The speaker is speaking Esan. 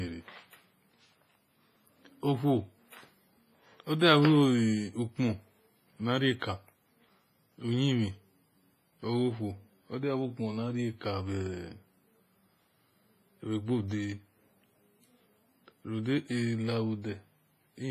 re okuo odu bhu kpon norie ka oyin-mhin ogho-kho odia bhu kpon narie ka bhe gbo dele rude elabho de